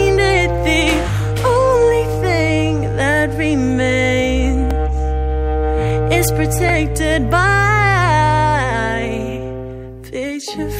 it. The only thing that remains is protected by picture